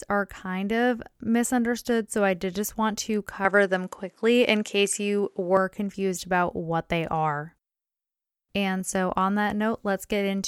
are kind of misunderstood. So, I did just want to cover them quickly in case you were confused about what they are. And so on that note, let's get into